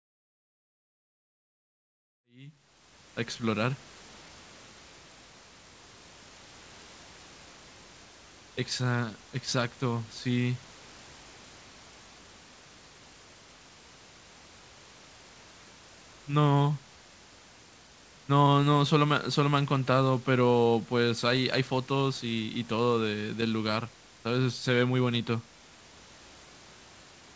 con la nieve y, e ir ahí a explorar. Exa- exacto, sí. No, no, no, solo me, solo me han contado, pero pues hay, hay fotos y, y todo de, del lugar, ¿sabes? Se ve muy bonito.